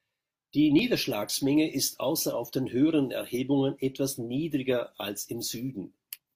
Die Niederschlagsmenge ist außer auf den höheren Erhebungen etwas niedriger als im Süden.